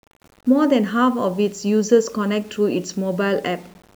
more than half of its users connect through its mobile app